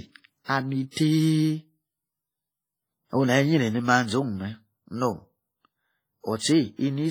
inyri ni manzeong me’ nom. otsei inisi